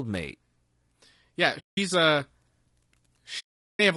mate yeah she's a uh, she may have